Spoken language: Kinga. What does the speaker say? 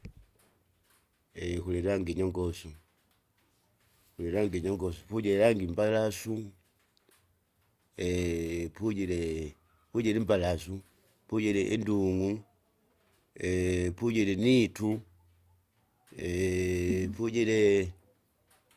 kulirangi nyongosu, kulirangi nyongosu fuje irangi mbalasu, pujire pujire imbalasu, pujire indung'u, pujire initu, pujire